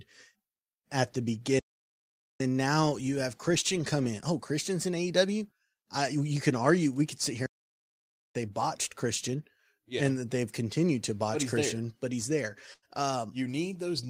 at the beginning. then now you have Christian come in. Oh, Christian's in AEW? I, you can argue, we could sit here they botched Christian yeah. and that they've continued to botch but Christian, there. but he's there. Um, you need those